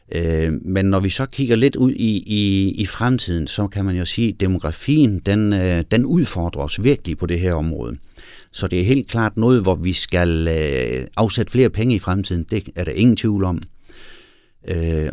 Øh, men når vi så kigger lidt ud i, i, i fremtiden, så kan man jo sige, at demografien, den, øh, den udfordrer os virkelig på det her område. Så det er helt klart noget, hvor vi skal øh, afsætte flere penge i fremtiden. Det er der ingen tvivl om. Øh,